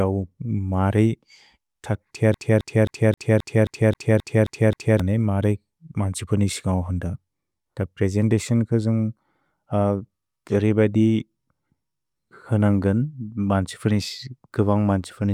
ग्उ म्रे तक्त्यरे नने, म्रे मन्त्सिपुनिसि न्ग्उ ह्न्द। द प्रेसेन्ततिओन् क द्जुन्ग् केरेब दि क्सन्न्ग्गन् मन्त्सिपुनिसि, गिवन्ग् मन्त्सिपुनिसि